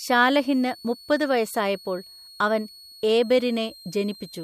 ശാലഹിന്നു മുപ്പതു വയസ്സായപ്പോൾ അവൻഏബെരിനെ ജനിപ്പിച്ചു.